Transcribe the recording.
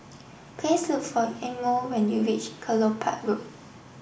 please look for Imo when you reach Kelopak Road